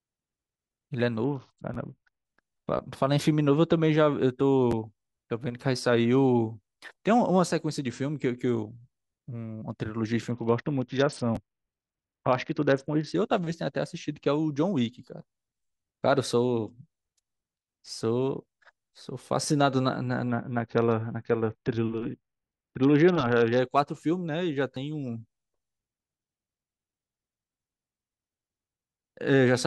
ele é novo, caramba. Fa- Falar em filme novo, eu também já, eu tô, tô vendo que aí saiu... Tem um- uma sequência de filme que, eu- que eu... um- uma trilogia de filme que eu gosto muito de ação. Eu acho que tu deve conhecer, ou talvez tenha até assistido, que é o John Wick, cara. Cara, eu sou, sou, sou fascinado na, na, na- naquela, naquela trilogia. Trilogia não, já, já é quatro filmes, né? E já tem um. é, já